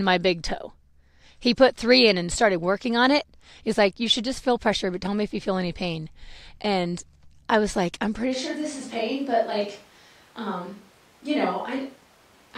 my big toe. He put three in and started working on it. He's like, You should just feel pressure, but tell me if you feel any pain. And I was like, I'm pretty sure this is pain, but like, um, you know, I I